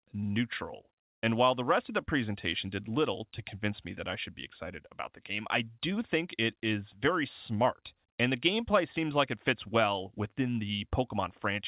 neutral. And while the rest of the presentation did little to convince me that I should be excited about the game, I do think it is very smart, and the gameplay seems like it fits well within the Pokemon